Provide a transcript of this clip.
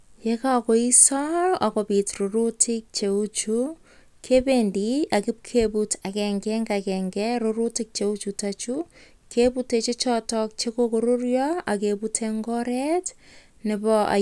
Yekakoisaaa kebendiii akebut agenge agenge kebuteee Eng oret Nepo